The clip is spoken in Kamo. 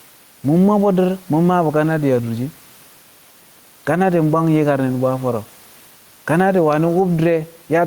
mu̱ mo̱b bu̱ dir mu̱ maa bu̱ kanadi̱ a durshin kanadi̱ bwang yi̱karni̱n bu̱ a fo̱ro̱ kanadi̱ wani̱ wu̱b di̱re̱